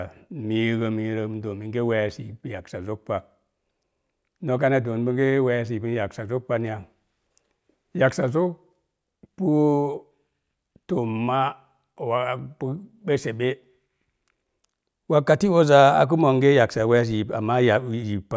Mil gə, miirə gə minge we̱e̱s yip yaksa zok pa. No̱k an n doon ge we̱e̱s yip yaksa zok pan ya? Yaksa zok puu tumma wa pu ɓesebe. Wakkak oza akə monge yaksa we̱e̱s yip amma ya yip pa.